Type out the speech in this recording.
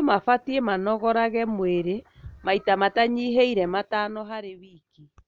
mabatie manogorage mwĩri maita matanyihĩĩre matano harĩ wiki.